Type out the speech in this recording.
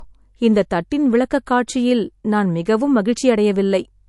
இந்த தட்டின் விளக்கக்காட்சியில் நான் மிகவும் மகிழ்ச்சியடையவில்லை.